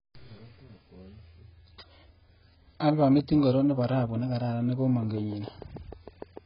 Albamit ingoro nebo rapu nekararan nekomang kenyindo?